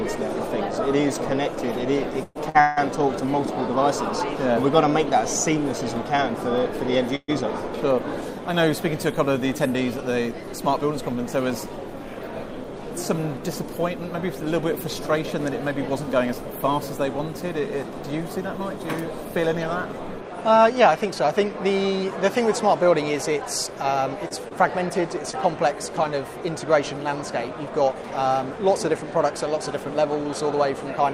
Internet of Things. It is connected. it can talk to multiple devices. Yeah. We've got to make that as seamless as we can for the, for the end user. Sure. I know speaking to a couple of the attendees at the Smart Buildings Conference, there was some disappointment, maybe a little bit of frustration that it maybe wasn't going as fast as they wanted. It, it, do you see that, Mike? Do you feel any of that? Uh, yeah, I think so. I think the, the thing with smart building is it's, um, it's fragmented, it's a complex kind of integration landscape. You've got um, lots of different products at lots of different levels, all the way from kind